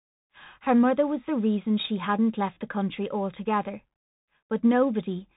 Her mother was the reason she hadn't left the country altogether, but nobody,